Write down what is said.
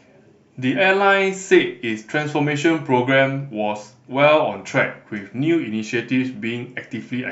the airline said its transformation programme was well on track with new initiatives being actively